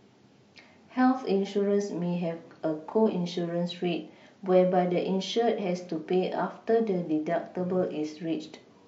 health insurance may have a co insurance rate whereby the insured has to pay after the deductible is reached